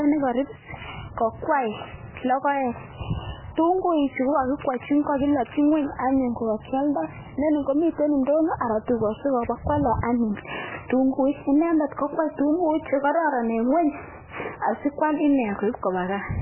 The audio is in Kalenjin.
nekaribs kokwei logoek. tunguikchu kakikwei kakilakchi ng'wuny anyun ko kakialdai. inen komite ndonyo anan dukosiek abokwale anyun tunguik. inendet kokwee tunguik chekororon en ng'wuny asikwal ine koba gaa